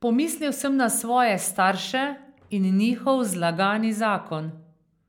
Pomislil sem na svoje starše in njihov zlagani zakon.